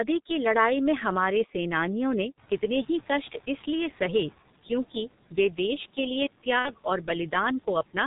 की लड़ाई में हमारे सेनानियों ने कितने ही कष्ट इसलिए सहे, क्योंकि, वे देश के लिए त्याग और बलिदान को अपना